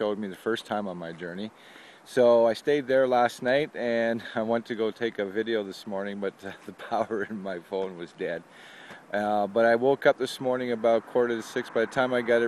showed me the first time on my journey. So I stayed there last night and I went to go take a video this morning, but the power in my phone was dead. Uh, but I woke up this morning about quarter to six. By the time I got